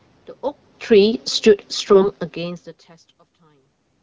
the oak tree stood strong against the test of time